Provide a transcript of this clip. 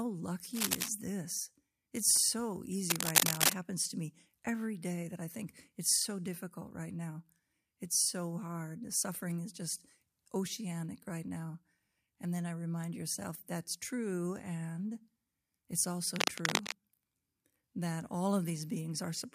lucky is this? It's so easy right now. It happens to me every day that I think it's so difficult right now. It's so hard. The suffering is just oceanic right now. And then I remind yourself that's true and it's also true that all of these beings are